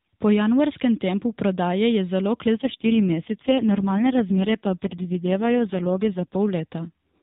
Po januarskem tempu prodaje je zalog le za štiri mesece, normalne razmere pa predvidevajo zaloge za pol leta.